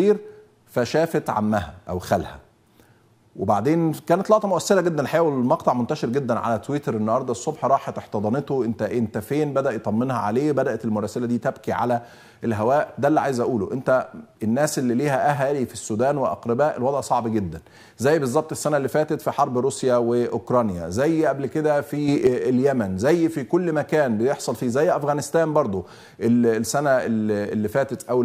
فشافت عمها او خالها وبعدين كانت لقطه مؤثره جدا الحقيقه والمقطع منتشر جدا على تويتر النهارده الصبح راحت احتضنته انت إيه؟ انت فين بدا يطمنها عليه بدات المراسله دي تبكي على الهواء ده اللي عايز اقوله انت الناس اللي ليها اهالي في السودان واقرباء الوضع صعب جدا زي بالظبط السنه اللي فاتت في حرب روسيا واوكرانيا زي قبل كده في اليمن زي في كل مكان بيحصل فيه زي افغانستان برضو السنه اللي فاتت او